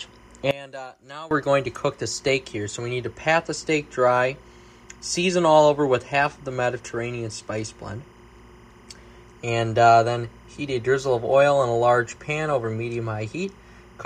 And uh, now we're going to cook the steak here. So we need to pat the steak dry, season all over with half of the Mediterranean spice blend. And uh, then heat a drizzle of oil in a large pan over medium-high heat.